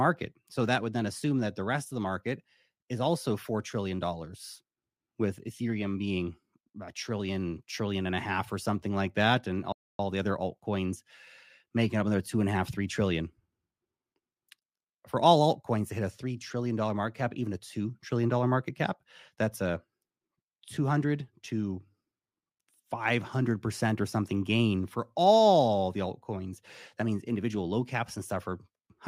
market. So that would then assume that the rest of the market is also $4 trillion, with Ethereum being a trillion, trillion and a half or something like that, and all the other altcoins making up another two and a half, three trillion. For all altcoins to hit a three trillion dollar market cap, even a two trillion dollar market cap, that's a 200 to 500% or something gain for all the altcoins. That means individual low caps and stuff are